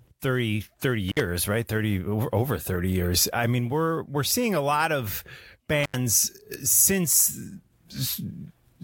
30, 30 years, right? 30 over 30 years. I mean, we're we're seeing a lot of bands since